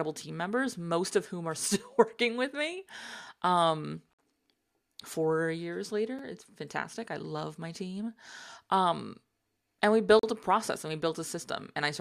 team members, most of whom are still working with me. Um, four years later, it's fantastic. I love my team. Um, and we built a process and we built a system and i